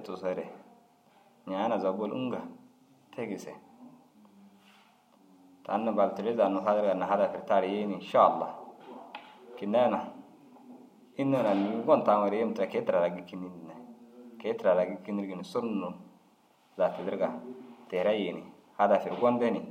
tigisoore ñaana zaga bol ûŋga te gise. Tan na bol teere zaga unnu fadirigan na hadafu ru tar yii ni inšallaha. Kinai na înni yoo ini unnu gon taŋore yim tira ke- i tira raa gîkinii ndinai. Ke- i tira raa gîkinirigi ni suru nuruu zaga tidirigaa te raa yii ni hadaf ru gonde